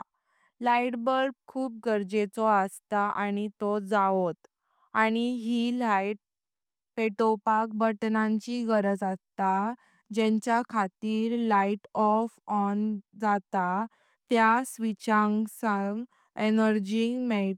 लायटबुलब खूप गरजेचो असता आनी तो जावोत। आनी यी लाईट पेटोवपाक बटनांची गरज असता जेच्या खातीर लाईट ऑन ऑफ जातात। त्या स्विचसंग एनर्जी मेइत